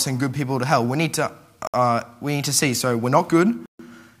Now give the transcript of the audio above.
send good people to hell? We need to, uh, we need to see. So, we're not good,